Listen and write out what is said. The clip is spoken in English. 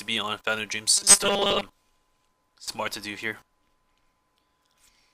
to be on Fountain Dreams, it's still uh, smart to do here.